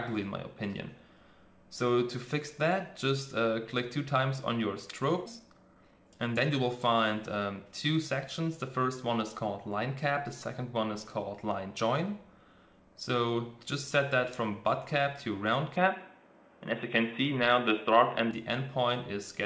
ugly in my opinion. So to fix that, just uh, click two times on your stroke and then you will find um, two sections. The first one is called line cap, the second one is called line join. So just set that from butt cap to round cap. And as you can see now the start and the end point is